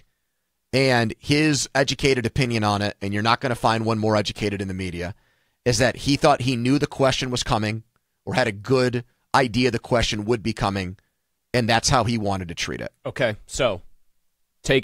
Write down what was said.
And his educated opinion on it, and you're not going to find one more educated in the media, is that he thought he knew the question was coming or had a good idea the question would be coming. And that's how he wanted to treat it. Okay. So